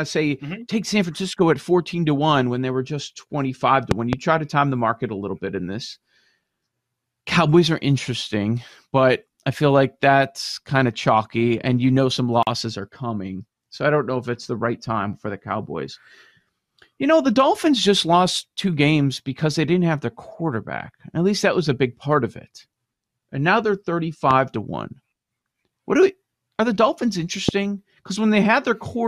to say mm-hmm. take San Francisco at 14 to 1 when they were just 25 to 1. You try to time the market a little bit in this. Cowboys are interesting, but I feel like that's kind of chalky and you know some losses are coming. So I don't know if it's the right time for the Cowboys. You know, the Dolphins just lost two games because they didn't have their quarterback. At least that was a big part of it. And now they're 35 to 1. What do we are the Dolphins interesting? Because when they had their